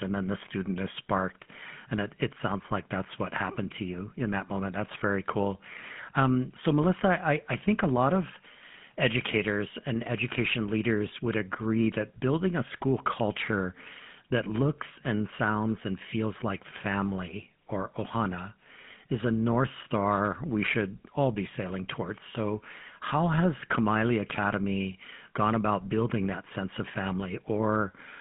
and then the student is sparked. And it, it sounds like that's what happened to you in that moment. That's very cool. Um, so, Melissa, I, I think a lot of educators and education leaders would agree that building a school culture that looks and sounds and feels like family or ohana is a north star we should all be sailing towards. So, how has Kamaile Academy gone about building that sense of family, or